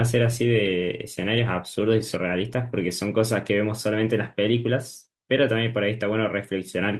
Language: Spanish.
hacer así de escenarios absurdos y surrealistas, porque son cosas que vemos solamente en las películas, pero también por ahí está bueno reflexionar